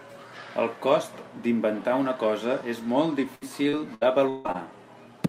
El cost d'inventar una cosa és molt difícil d'avaluar.